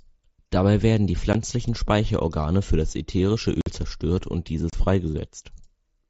Dabei werden die pflanzlichen Speicherorgane für das ätherische Öl zerstört und dieses freigesetzt.